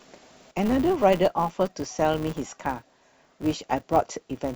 another rider offer to sell me his car which I brought